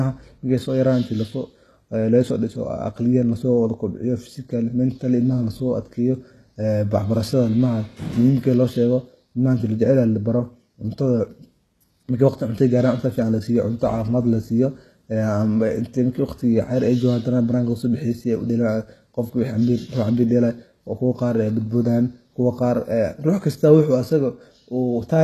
marka so yaradan inta lagasodiso aqliyan laso walakobciyo physically, mentally ilmaha lageyo waxbarashada ilmaha muhimka loshego inta lajecelyahay labaro marki waqtiga cuntada lagaro cuntada lasiyo cunta cafimad leh lasiyo e ama waqtiga ciyar ayjogan lasobixiyo si ay u deelan qofka marku impir delayo kuwa qar aya badbodayan kuwa qar rux kasta wuxu asaga u